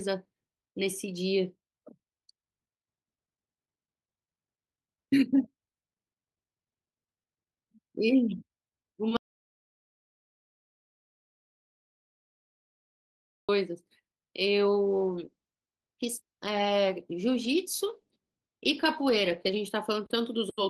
coisa nesse dia. Uma coisas, eu fiz é, jiu-jitsu e capoeira, porque a gente está falando tanto dos